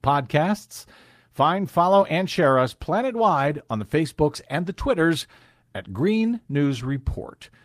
Podcasts. Find, follow, and share us planet wide on the Facebooks and the Twitters at Green News Report.